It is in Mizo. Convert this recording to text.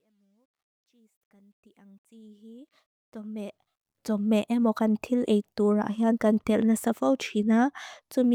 emu, cist ganti ang tihi, dome emu gantil eitur a hian. Gantil nasa faw txina, tsumi